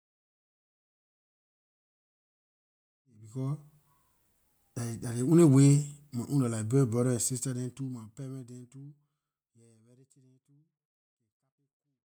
speaking it from ley time I wor born I like speaking it becor dah ley only way my ownlor liberian brothers and sisters dem too my parents dem too, yeah relative dem too can copy code